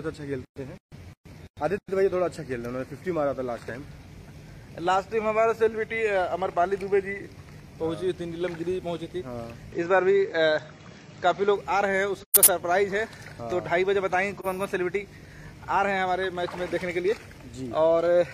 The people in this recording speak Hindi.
सा अच्छा खेलते हैं आदित्य भाई थोड़ा अच्छा खेल रहे उन्होंने फिफ्टी मारा था लास्ट टाइम लास्ट टाइम हमारा सेलिब्रिटी अमरपाली दुबे जी पहुंची थी नीलम गिरी पहुंची थी हाँ। इस बार भी काफ़ी लोग आ रहे हैं उसका सरप्राइज है तो हाँ। ढाई बजे बताएंगे कौन कौन सेलिब्रिटी आ रहे हैं हमारे मैच में देखने के लिए जी और